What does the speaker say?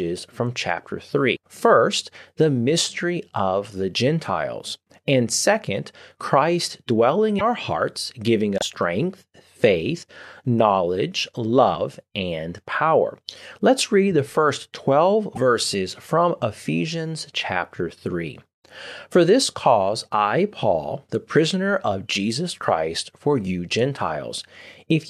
from chapter 3. First, the mystery of the Gentiles. And second, Christ dwelling our hearts, giving strength, faith, knowledge, love, and power. Let's read the first 12 verses from Ephesians chapter 3. For this cause, I, Paul, the prisoner of Jesus Christ, for you Gentiles, if